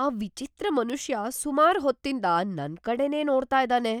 ಆ ವಿಚಿತ್ರ ಮನುಷ್ಯ ಸುಮಾರ್ ಹೊತ್ತಿಂದ ನನ್ಕಡೆನೇ ನೋಡ್ತಾ ಇದಾನೆ.